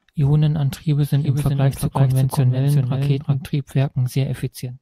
Ionenantriebe sind im Vergleich zu konventionellen Raketentriebwerken sehr effizient.